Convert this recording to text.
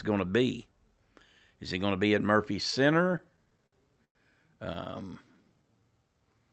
going to be. Is it going to be at Murphy Center? Um,